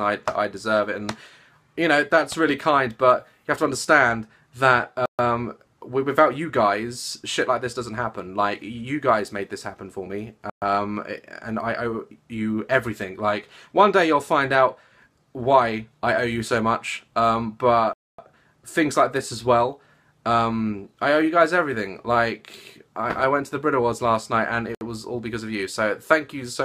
I, I deserve it. And, you know, that's really kind, but you have to understand that um, without you guys, shit like this doesn't happen. Like you guys made this happen for me, um, and I owe you everything. Like one day you'll find out why I owe you so much. Um, but things like this as well. Um, I owe you guys everything. Like I, I went to the Brit Awards last night, and it was all because of you. So thank you so